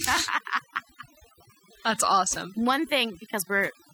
That's awesome. One thing because we're